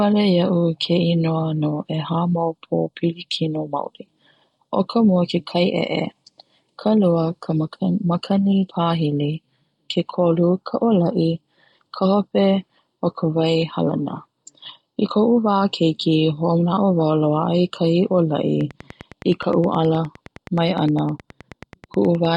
wale iaʻu ke inoa no 'ehā mau popilikino maoli. o ka mua ke kaiʻeʻe ka lua ka makani pahili ke kolu ka ʻōlaʻi ka hope o ka wai halana. I koʻu wā keiki, hoʻomanaʻo wau loaʻa i kahi ʻolaʻi, i kaʻu ala mai ʻana kuʻu wā